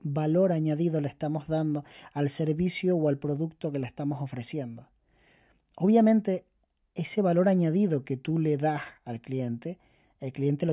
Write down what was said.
valor añadido le estamos dando al servicio o al producto que le estamos ofreciendo. Obviamente, ese valor añadido que tú le das al cliente, el cliente lo